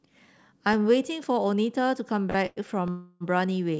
I am waiting for Oneta to come back from Brani Way